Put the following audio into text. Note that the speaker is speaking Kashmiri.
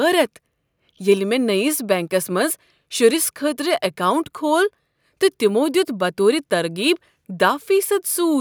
حیرت ییٚلہ مےٚ نٔیس بیٚنٛکس منٛز شرس خٲطرٕ اکاونٹ کھول تہٕ تمو دیت بطور ترغیب دہَ فیصد سود